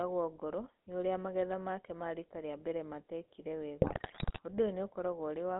kũragwo ngoro, nĩ ũrĩa magetha make ma riita rĩa mbere matekire wega. Ũndũ ũyũ nĩ ũkoragwo ũrĩ wa